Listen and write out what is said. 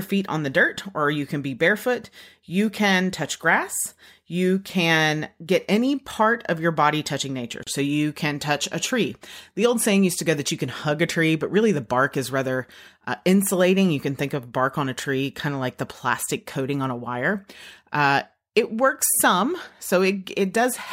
feet on the dirt or you can be barefoot, you can touch grass. You can get any part of your body touching nature. So you can touch a tree. The old saying used to go that you can hug a tree, but really the bark is rather uh, insulating. You can think of bark on a tree kind of like the plastic coating on a wire. Uh, it works some, so it, it does